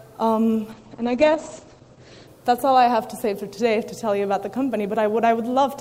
Um, and I guess that's all I have to say for today to tell you about the company, but I, what I would love to